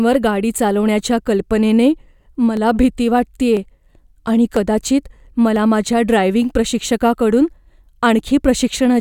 गाडी चालवण्याच्या कल्पनेने मला भीती वाटतेय आणि कदाचित मला माझ्या ड्रायव्हिंग प्रशिक्षकाकडून आणखी प्रशिक्षणाची